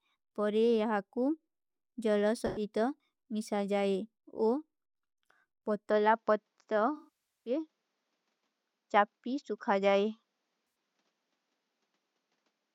ପରେ ଯହାକୂ ଜଲ ସହୀତ ମିଶା ଜାଏ। ଓ ପତଲା ପତ୍ତ ଚାପୀ ସୁଖା ଜାଏ।